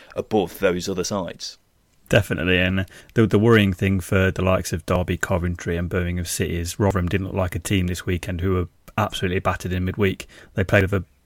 above those other sides. Definitely, and the, the worrying thing for the likes of Derby, Coventry, and Birmingham City is Rotherham didn't look like a team this weekend who were absolutely battered in midweek. They played with a,